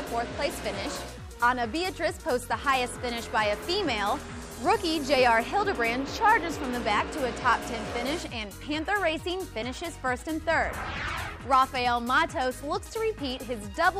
a fourth place finish, Ana Beatriz posts the highest finish by a female. Rookie J.R. Hildebrand charges from the back to a top 10 finish and Panther Racing finishes first and third. Raphael Matos looks to repeat his double